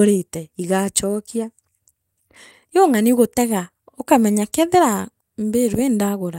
urite igachokia, riu ng’ani gutega kethira mbiru ii ndagura